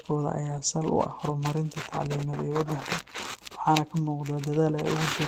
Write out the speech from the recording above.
Doorkooda ayaa sal u ah horumarka tacliimeed ee waddanka, waxaana ka muuqda dadaal ay ugu